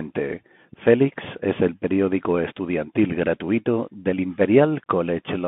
Felix es el periódico estudiantil gratuito del Imperial College